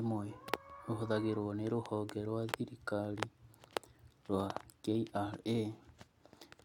ĩmwe ĩhũthagĩrwo nĩ rũhonge rwa thirikari rwa KRA